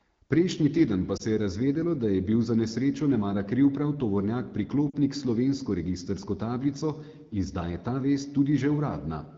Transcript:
Prejšnji teden pa se je razvedelo, da je bil za nesrečo nemara kriv prav tovornjak priklopnik s slovensko registrsko tablico, in zdaj je ta vest tudi že uradna.